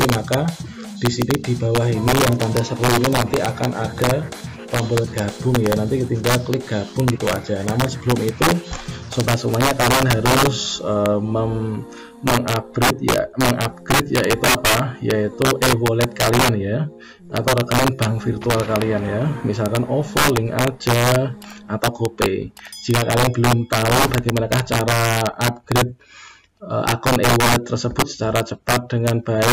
maka di sini di bawah ini yang tanda seru ini nanti akan ada tombol gabung ya nanti tinggal klik gabung gitu aja namun sebelum itu sobat semuanya kalian harus uh, mengupgrade ya mengupgrade yaitu apa yaitu e-wallet kalian ya atau rekening bank virtual kalian ya misalkan OVO, Link aja atau GoPay jika kalian belum tahu bagaimanakah cara upgrade Eh, akun e-wallet tersebut secara cepat dengan